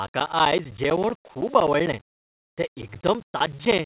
म्हाका आयज जेवण खूब आवडलें. तें एकदम ताज्जें